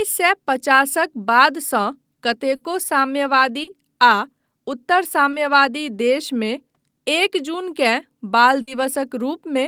सए पचासक बादसँ कतेको साम्यवादी आ उत्तर साम्यवादी देशमे एक जूनकेँ बाल दिवसक रूपमे